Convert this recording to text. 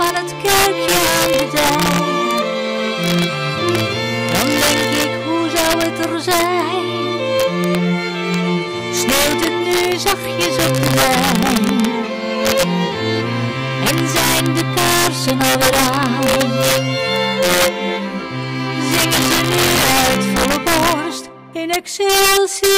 van het kerkje aan de dijk. Dan denk ik, hoe zou het er zijn? Sneeuwt het nu zachtjes op de dijk? En zijn de kaarsen alweer aan? Zingen ze nu uit volle borst in excelsis